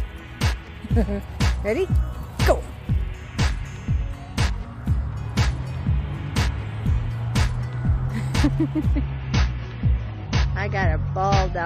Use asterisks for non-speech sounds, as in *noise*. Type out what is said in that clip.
*laughs* Ready? Go! *laughs* I got a ball